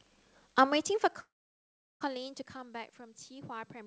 I'm waiting for Coleen to come back from Qihua Primary